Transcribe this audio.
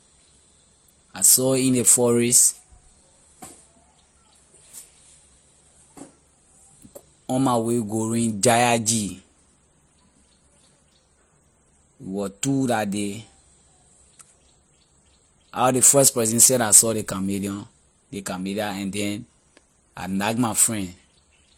I saw it in ley forest on my way going jaigee we wor two la day I was ley first person seh la saw ley chameleon ley chameleon and then I knack my friend